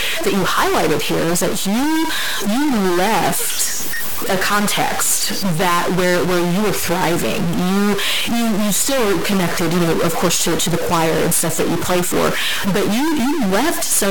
that you highlighted here is that you you left a context that where where you were thriving you you you still are connected you know of course to to the choir and stuff that you play for but you you left some